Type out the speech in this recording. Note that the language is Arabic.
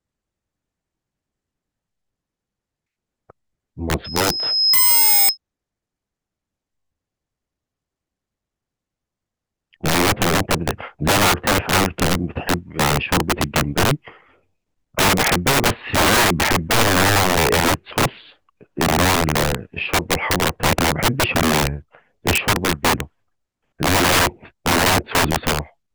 مظبوط يعني مثلا انت بت- زي ما قلت لي في اول الكلام بتحب آه، شوربه الجمبري انا بحبها بس ايه بحبها اللي هي ال- الريد صوص اللي هي ال- الشوربه الحمراء بتاعتي ما بحبش ال- الشوربه البيضاء اللي هي الوايت الوايت صوص بصراحه